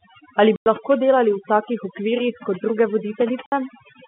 Ali lahko delali v takih okvirih kot druge voditeljice?